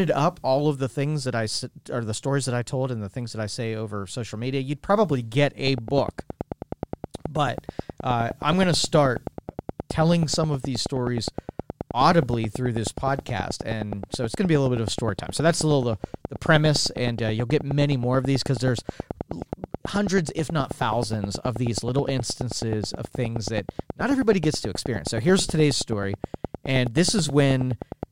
up all of the things that I or the stories that I told and the things that I say over social media, you'd probably get a book. But uh, I'm going to start telling some of these stories audibly through this podcast, and so it's going to be a little bit of story time. So that's a little the the premise, and uh, you'll get many more of these because there's hundreds, if not thousands, of these little instances of things that not everybody gets to experience. So here's today's story. And this is when